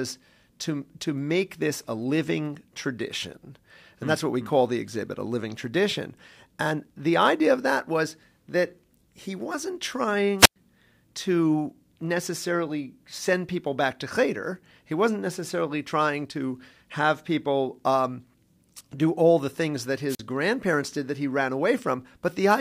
was to to make this a living tradition. And that's what we mm-hmm. call the exhibit, a living tradition. And the idea of that was that he wasn't trying to necessarily send people back to cheder. He wasn't necessarily trying to have people um, do all the things that his grandparents did that he ran away from but the